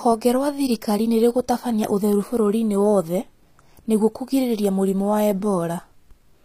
Rũhonge rwa thirikari nĩrũgũtabania ũtheru bũrũri-inĩ wothe nĩguo kũgirĩrĩria mũrimũ wa Ebola